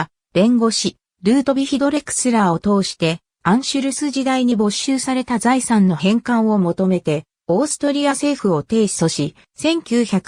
弁護士、ルートヴィヒドレクスラーを通して、アンシュルス時代に没収された財産の返還を求めて、オーストリア政府を提訴し、